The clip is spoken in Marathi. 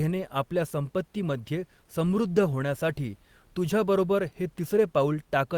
तऱ्हेने आपल्या संपत्तीमध्ये समृद्ध होण्यासाठी तुझ्याबरोबर हे तिसरे पाऊल टाकत